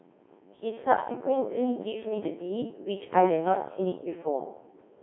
he subsequently gave me the deed which I had not seen it before